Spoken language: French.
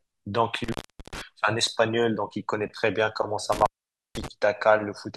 Donc c'est un Espagnol, donc il connaît très bien comment ça tiki-taka, le foot